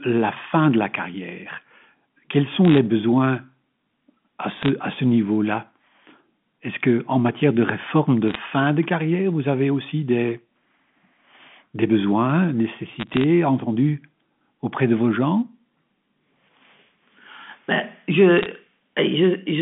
la fin de la carrière. Quels sont les besoins à ce niveau-là est-ce que en matière de réforme de fin de carrière, vous avez aussi des, des besoins, nécessités entendus auprès de vos gens ben, je, je, je,